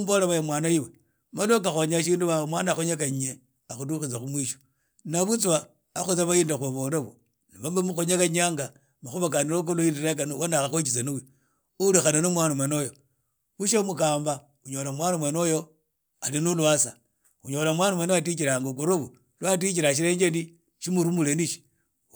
umbola mwana iwe malwa khakhonya shindu ta mba mwana akhunyekhane akhutukiza khu mwisho na butswa akhutsa na akhunyekhany`anga ma`khuba ulekhana na mwna mwene uyu vusha mukhamba unyola mwana mwene uyu ali na lwasa unyola mwana mwene oyu adijira